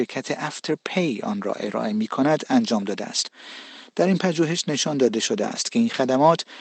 شرکت افتر پی آن را ارائه می کند انجام داده است در این پژوهش نشان داده شده است که این خدمات